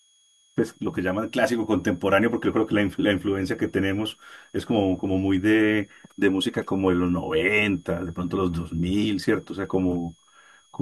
pues lo que llaman clásico contemporáneo, porque yo creo que la, influ- la influencia que tenemos es como, como muy de, de música como de los 90, de pronto los 2000, ¿cierto? O sea, como,